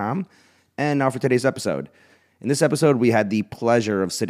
And now for today's episode. In this episode, we had the pleasure of sitting